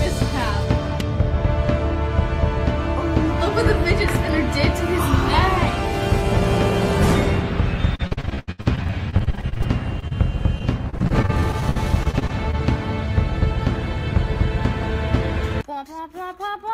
mishap. Oh, look what the fidget spinner did to his neck. Blah, blah, blah, blah, blah,